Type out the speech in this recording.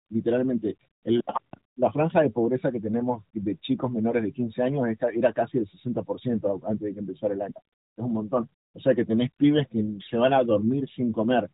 literalmente. la franja de pobreza que tenemos de chicos menores de 15 años era casi el 60% antes de que empezara el año. Es un montón. O sea que tenés pibes que se van a dormir sin comer.